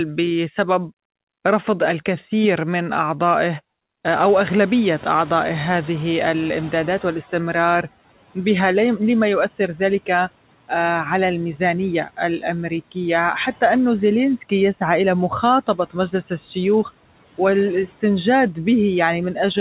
بسبب رفض الكثير من اعضائه آه، او اغلبيه اعضائه هذه الامدادات والاستمرار بها لما يؤثر ذلك آه، على الميزانيه الامريكيه حتى انه زيلينسكي يسعى الى مخاطبه مجلس الشيوخ والاستنجاد به يعني من اجل